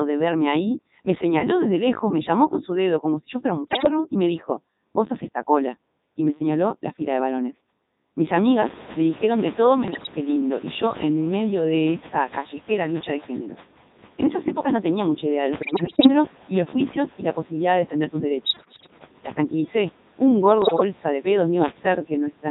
de verme ahí, me señaló desde lejos, me llamó con su dedo como si yo fuera un perro y me dijo, vos haces esta cola, y me señaló la fila de varones. Mis amigas le dijeron de todo menos que lindo, y yo en medio de esa callejera lucha de género. En esas épocas no tenía mucha idea de los problemas de género y los juicios y la posibilidad de defender tus derechos. Las tranquilicé, un gordo bolsa de pedos no iba a hacer que nuestra